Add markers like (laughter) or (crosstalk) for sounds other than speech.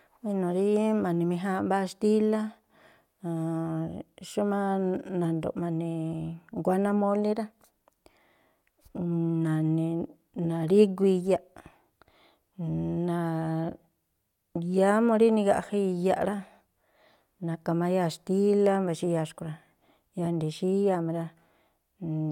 Buéno̱, rí ma̱ni̱méjáánꞌ mbáá xtílá, (hesitation) xúmá nando̱ꞌ ma̱ni̱ nguáná mólí rá. (hesitation) na̱ni̱, na̱rígu iyaꞌ, (hesitation) yáá mú rí nigaꞌja rá, naka má áyáa̱ xtílá mba̱xíyáa̱ xkui̱ rá. Yáá ndi̱xíyáa̱ má rá, (hesitation)